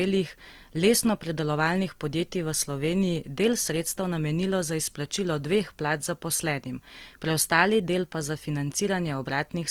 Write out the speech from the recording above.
lesnopredelovalnih podjetij v Sloveniji del sredstev namenilo za izplačilo dveh plač zaposlenim, preostali del pa za financiranje obratnih